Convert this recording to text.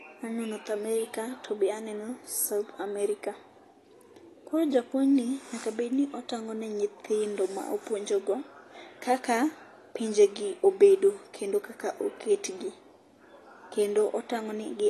aneno North America, to be aneno south America. Koro japuonjni nyaka bedni otang'o ne nyithindo ma opuonjogo kaka pinjegi obedo kendo kaka oketgi. Kendo otang'o negi